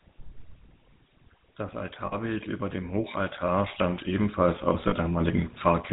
Das Altarbild über dem Hochaltar stammt ebenfalls aus der damaligen Pfarrkirche.